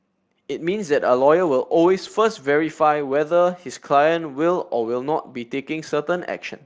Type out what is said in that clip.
it means that a lawyer will always first verify whether his client will or will not be taking certain action